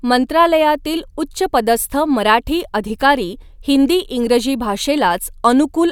मंत्रालयातील उच्चपदस्थ मराठी अधिकारी हिन्दी इंग्रजी भाषेलाच अनुकूल